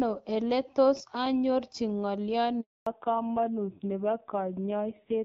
oletos anyorchii ngolyoo kamanuut nepo kanyaiset